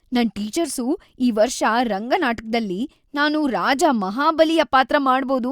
ನನ್ ಟೀಚರ್ಸು ಈ ವರ್ಷ ರಂಗ ನಾಟಕ್ದಲ್ಲಿ ನಾನು ರಾಜ ಮಹಾಬಲಿಯ ಪಾತ್ರ ಮಾಡ್ಬೋದು